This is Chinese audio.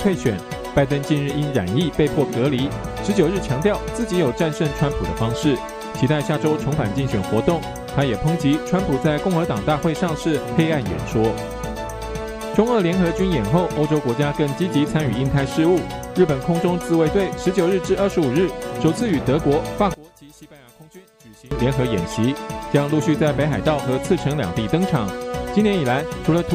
退选。拜登近日因染疫被迫隔离，十九日强调自己有战胜川普的方式，期待下周重返竞选活动。他也抨击川普在共和党大会上是黑暗演说。中俄联合军演后，欧洲国家更积极参与印太事务。日本空中自卫队19日至25日首次与德国、法国及西班牙空军举行联合演习，将陆续在北海道和茨城两地登场。今年以来，除了土